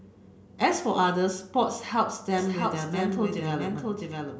as for others sports helps them with their mental development